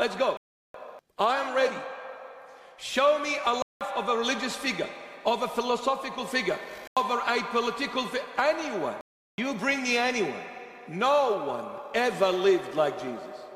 let's go. I am ready. Show me a life of a religious figure of a philosophical figure, over a political figure, anyone. You bring me anyone. No one ever lived like Jesus.